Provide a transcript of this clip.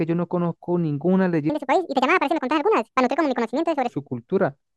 yo no conozco ninguna leyenda de su país, y te llamaba para ver si me contás algunas, para nutrir como mi conocimiento de- sobre su cultura.